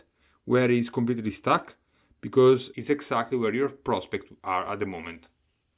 where he's completely stuck because it's exactly where your prospects are at the moment.